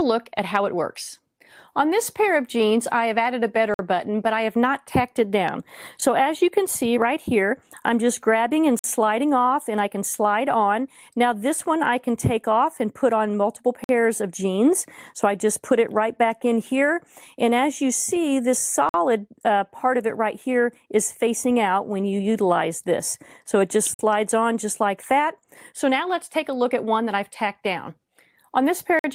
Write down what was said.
look at how it works. On this pair of jeans, I have added a better button, but I have not tacked it down. So as you can see right here, I'm just grabbing and sliding off and I can slide on. Now this one I can take off and put on multiple pairs of jeans. So I just put it right back in here. And as you see, this solid uh, part of it right here is facing out when you utilize this. So it just slides on just like that. So now let's take a look at one that I've tacked down. On this pair of jeans,